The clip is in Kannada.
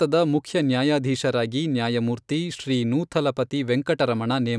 ಮುಖ್ಯ ನ್ಯಾಯಾಧೀಶರಾಗಿ ನ್ಯಾಯಮೂರ್ತಿ ಶ್ರೀ ನೂಥಲಪತಿ ವೆಂಕಟ ರಮಣ